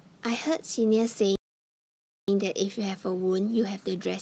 I heard seniors saying that if you have A wound you have to dress